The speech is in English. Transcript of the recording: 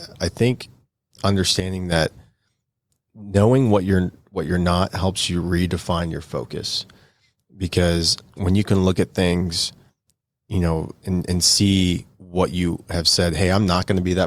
I think understanding that knowing what you're what you're not helps you redefine your focus because when you can look at things you know and, and see what you have said, hey, I'm not going to be that